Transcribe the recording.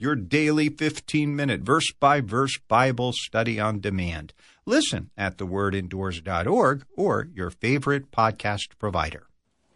your daily 15 minute verse by verse Bible study on demand. Listen at thewordendures.org or your favorite podcast provider.